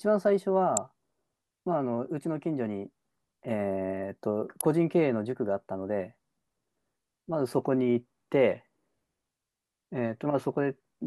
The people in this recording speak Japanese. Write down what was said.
番最初は、まあ、あの、うちの近所に、えーっと、個人経営の塾があったので、まずそこに行って、えーっと、まあ、そこで、